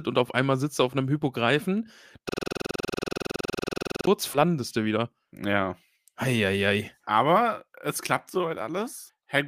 und auf einmal sitzt du auf einem Hypogreifen, Sturzflug landest du wieder. Ja. Eieiei. Aber es klappt soweit alles.